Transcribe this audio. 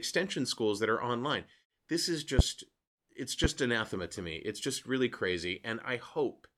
extension schools that are online. This is just it's just anathema to me. It's just really crazy, and I hope